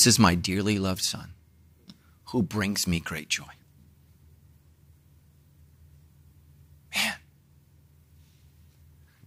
is my dearly loved Son who brings me great joy. Man,